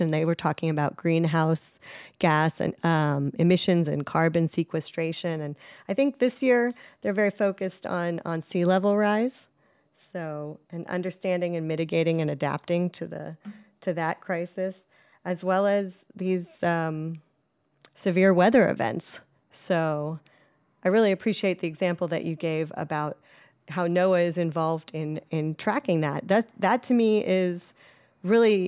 They were talking about greenhouse gas and um, emissions and carbon sequestration, and I think this year they're very focused on on sea level rise, so and understanding and mitigating and adapting to the to that crisis, as well as these um, severe weather events. So I really appreciate the example that you gave about how NOAA is involved in in tracking that. That that to me is really